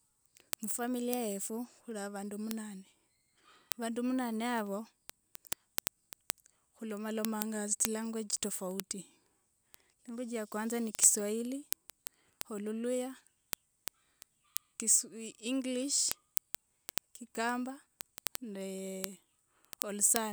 Mufamiliya yefu khuli abandu munane. Bandu munane abo, khulomalomanga tsilanguage tofauti, language yakwanza ni kiswahili, eluluya, kisu english, kikamba ndee olusamia.